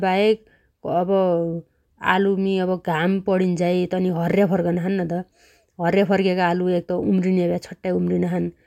अब आलुमी अब घाम पणिन्झाइ अब हर्र्या फर्कनाछन् न त । हर्र्या फर्केका आलु एक त उम्रिन्या भ्या छट्टाइ उम्रिना छन्